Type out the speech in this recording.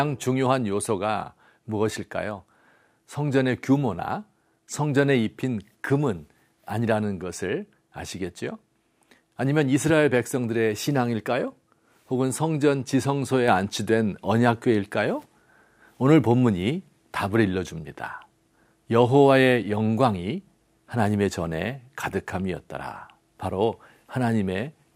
중요한 요소가 무엇일까요? 성전의 규모나 성전에 입힌 금은 아니라는 것을 아시겠죠? 아니면 이스라엘 백성들의 신앙일까요? 혹은 성전 지성소에 안치된 언약궤일까요? 오늘 본문이 답을 일러줍니다. 여호와의 영광이 하나님의 전에 가득함이었더라. 바로 하나님의